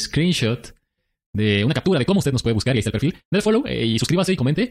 screenshot de una captura de cómo usted nos puede buscar y ahí está el perfil. Dale follow eh, y suscríbase y comente.